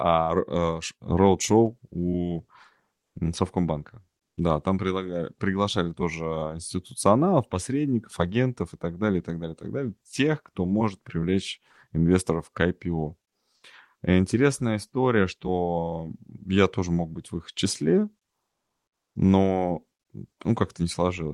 а э, роуд-шоу у Совкомбанка. Да, там прилагали, приглашали тоже а, институционалов, посредников, агентов и так далее, и так далее, и так далее. Тех, кто может привлечь инвесторов к IPO. Э, интересная история, что я тоже мог быть в их числе, но ну, как-то не сложилось.